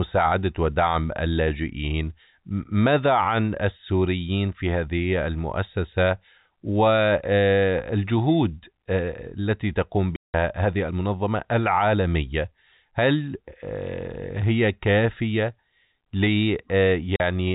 ودعم اللاجئين ماذا عن السوريين في هذه المؤسسة والجهود آه، التي تقوم بها هذه المنظمة العالمية هل هي كافية ل يعني